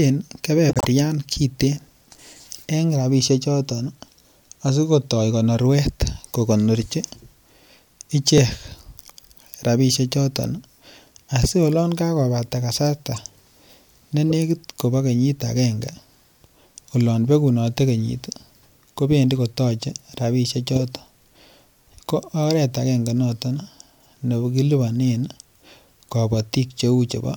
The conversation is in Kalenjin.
keberberyan kiten en rabisiechuto asi kotoi konoruet kogonorchi ichek rabisiechuto asi olon kakobata kasarta ne nekit kobo kenyit agenge oloon begunote kenyit kobendi ko toche rabisiechuto ko oret agenge noton ne kilipanen kabatik Cheu chebo